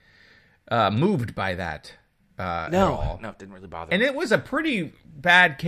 uh, moved by that. Uh, no, no, it didn't really bother. And me. it was a pretty bad